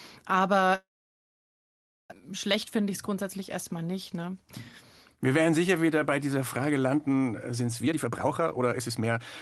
Aber schlecht finde ich es grundsätzlich erstmal nicht. Ne? Wir werden sicher wieder bei dieser Frage landen, sind es wir, die Verbraucher, oder ist es mehr